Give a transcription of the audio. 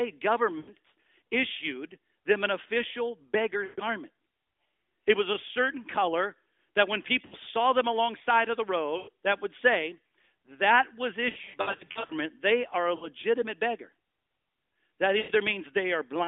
government issued them an official beggar's garment. It was a certain color that when people saw them alongside of the road, that would say, that was issued by the government. They are a legitimate beggar. That either means they are